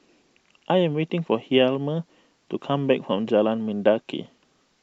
I am waiting for Hjalmer to come back from Jalan Mendaki